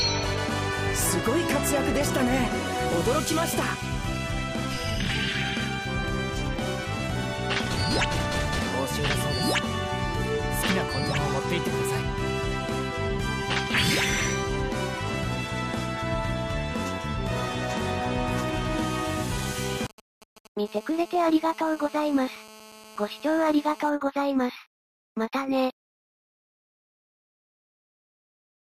ルでしたね驚きました見てくれてありがとうございます。ご視聴ありがとうございます。またね。